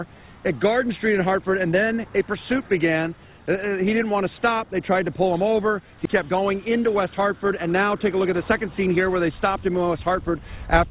at Garden Street in Hartford, and then a pursuit began. Uh, uh, he didn't want to stop. They tried to pull him over. He kept going into West Hartford, and now take a look at the second scene here where they stopped him in West Hartford